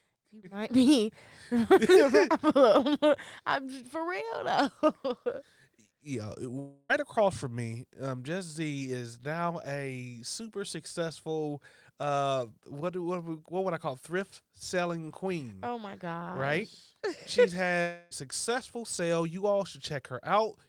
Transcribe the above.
you might be the problem. I'm for real though yeah, uh, right across from me, um, Z is now a super successful, uh, what what what would I call it? thrift selling queen? Oh my god! Right, she's had successful sale. You all should check her out.